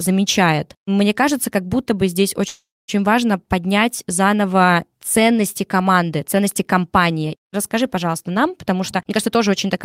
замечает? Мне кажется, как будто бы здесь очень важно поднять заново ценности команды, ценности компании. Расскажи, пожалуйста, нам, потому что, мне кажется, тоже очень такая